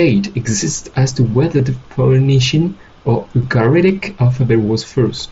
debate exists as to whether the Phoenician or Ugaritic "alphabet" was first.